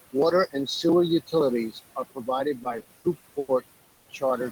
Water and sewer utilities are provided by Fruitport Charter